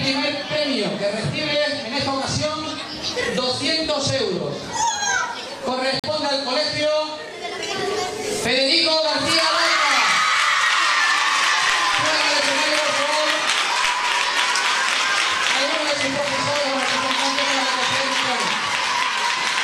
primer premio, que recibe en esta ocasión 200 euros. Corresponde al colegio Federico García.